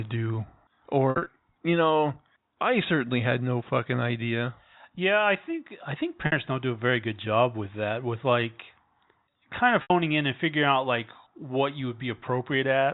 to do? Or, you know, I certainly had no fucking idea. Yeah, I think I think parents don't do a very good job with that, with like kind of honing in and figuring out like what you would be appropriate at.